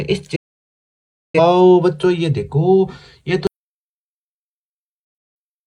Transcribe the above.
इस chair wow बच्चों ये देखो ये तो